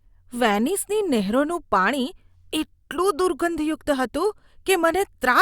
વેનિસની નહેરોનું પાણી એટલું દુર્ગંધયુક્ત હતું કે મને ત્રાસ